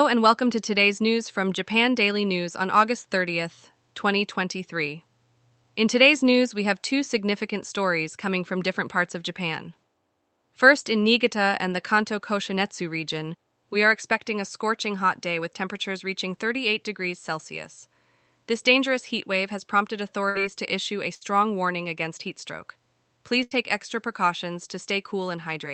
and welcome to today's news from Japan Daily News on August 30th, 2023. In today's news, we have two significant stories coming from different parts of Japan. First, in Niigata and the Kanto Koshinetsu region, we are expecting a scorching hot day with temperatures reaching 38 degrees Celsius. This dangerous heat wave has prompted authorities to issue a strong warning against heat stroke. Please take extra precautions to stay cool and hydrated.